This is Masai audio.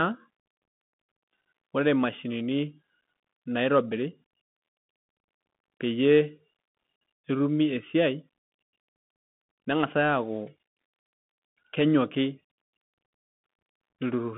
ore imashinini naitobiri peyie etumi esiai neng'as aaku kenyoki ilturruri